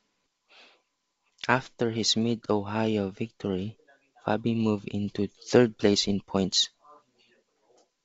After his Mid-Ohio victory Fabi moved into third place in points.